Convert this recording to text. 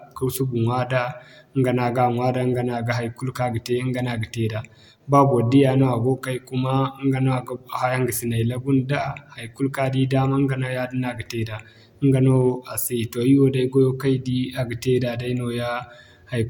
ka subu ɲwa da, ɲga no a ga ɲwa da ɲga no a ga haikulu kaŋ a ga te ɲga no a ga tey da. Ba bor diya no a go kay kuma ɲga no a ga hangisinay labu nda haikulu kaŋ a di daama ɲga no yaadin no a ga te da. Ɲga no a se to ir wo day gwayo kaŋ ay di a ga te da day nooya,